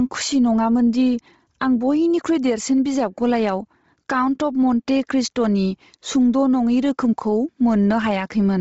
खुसि नङामोन दि आं बयनिख्रुइ देरसिन बिजाब गलायाव "काउन्ट अफ मन्टे क्रिस्ट"नि सुंद' नङि रोखोमखौ मोननो हायाखैमोन।